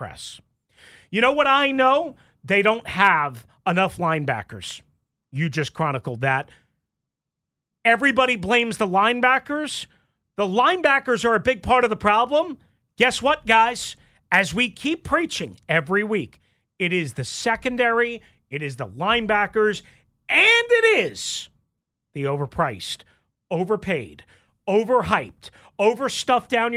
press. You know what I know? They don't have enough linebackers. You just chronicled that. Everybody blames the linebackers. The linebackers are a big part of the problem. Guess what, guys? As we keep preaching every week, it is the secondary, it is the linebackers, and it is the overpriced, overpaid, overhyped, overstuffed down